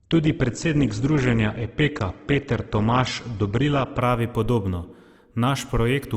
Tudi predsednik združenja Epeka Peter Tomaž Dobrila pravi podobno: "Naš projekt